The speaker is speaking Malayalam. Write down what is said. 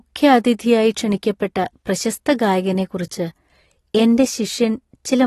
മുഖ്യാതിഥിയായി ക്ഷണിക്കപ്പെട്ട പ്രശസ്ത ഗായകനെ കുറിച്ച് എന്‍റെ ശിഷ്യൻ ചില